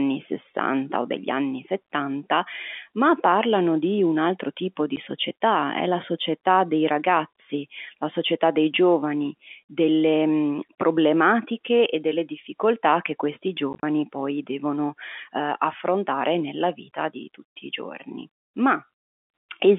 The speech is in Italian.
anni 60 o degli anni 70, ma parlano di un altro tipo di società, è la società dei ragazzi, la società dei giovani, delle mh, mm, problematiche e delle difficoltà che questi giovani poi devono eh, affrontare nella vita di tutti i giorni. Ma